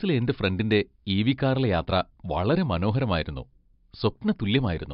എന്റെ ഫ്രണ്ടിന്റെ E. V .കാറിലെ യാത്ര വളരെ മനോഹരമായിരുന്നു, സ്വപ്നതുല്യമായിരുന്നു.